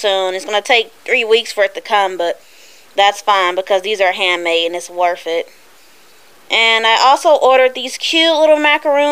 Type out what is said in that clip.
soon. It's going to take three weeks for it to come, but that's fine because these are handmade and it's worth it. And I also ordered these cute little macaroon